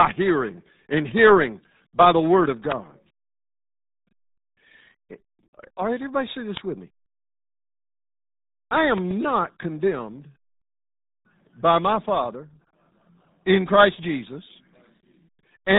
by hearing, and hearing by the Word of God. All right, everybody, see this with me. I am not condemned by my Father in Christ Jesus, and